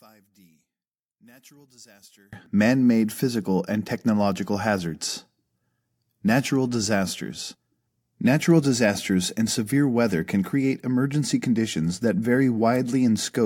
5D Natural Disaster, Man Made Physical and Technological Hazards. Natural Disasters. Natural disasters and severe weather can create emergency conditions that vary widely in scope,